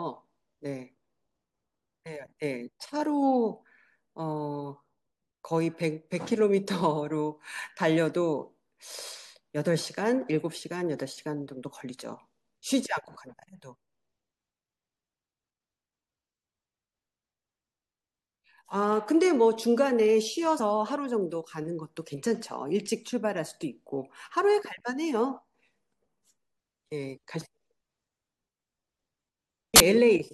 네, 네, 네. 차로 어. 거의 100, 100km로 달려도 8시간, 7시간, 8시간 정도 걸리죠. 쉬지 않고 간다 해도. 아, 근데 뭐 중간에 쉬어서 하루 정도 가는 것도 괜찮죠. 일찍 출발할 수도 있고. 하루에 갈만해요. 예, 갈, 수- 예, LA